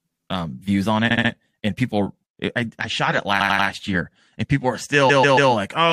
um, views on it, and people. I, I shot it last year, and people are still like, "Oh,